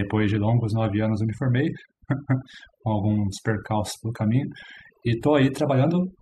depois de longos nove anos eu me formei, com alguns percalços pelo caminho, e estou aí trabalhando